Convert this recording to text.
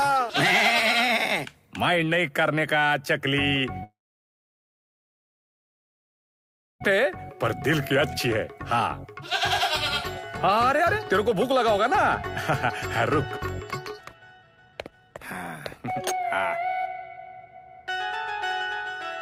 Mind नहीं करने का चकली कहा है पर दिल की अच्छी है हाँ।, हाँ अरे अरे तेरे को भूख लगा होगा ना रुक हाँ, हाँ।